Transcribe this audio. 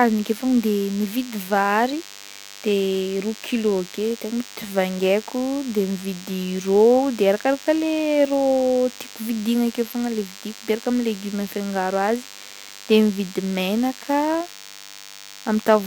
karazagna ake fogna de mividy vary, de roa kilo ake tegna vangaiko, de mividy ro de arakaraka le ro tiako vidiagna ake fogna le vidiko miaraka amle legume afangaro azy, de mividy menaka amy